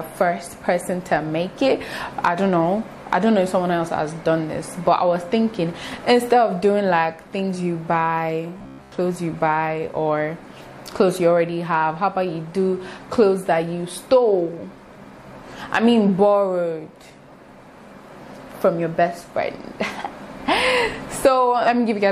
first person to make it. I don't know. I don't know if someone else has done this, but I was thinking instead of doing like things you buy, clothes you buy, or clothes you already have, how about you do clothes that you stole? I mean, borrowed from your best friend. so let me give you guys